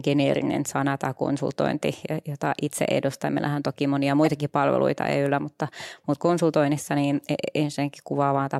geneerinen sana tämä konsultointi, jota itse edustan. Meillähän toki monia muitakin palveluita ei yllä, mutta, mutta konsultoinnissa niin e, ensinnäkin kuvaa vaan tämä